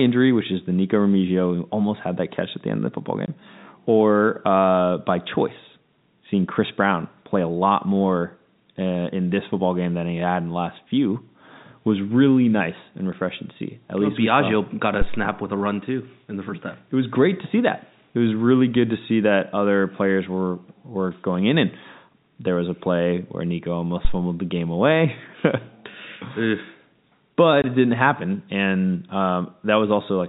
injury, which is the Nico Remigio, who almost had that catch at the end of the football game, or uh, by choice, seeing Chris Brown play a lot more uh, in this football game than he had in the last few, was really nice and refreshing to see. At least well, Biaggio got a snap with a run too in the first half. It was great to see that. It was really good to see that other players were were going in and there was a play where Nico almost fumbled the game away. but it didn't happen, and um, that was also like